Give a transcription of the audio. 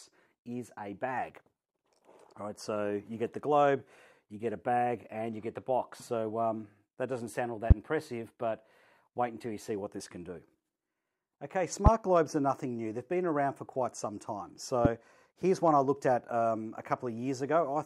is a bag. All right, so you get the globe, you get a bag, and you get the box. So um, that doesn't sound all that impressive, but wait until you see what this can do. Okay, smart globes are nothing new. They've been around for quite some time. So here's one I looked at um, a couple of years ago. I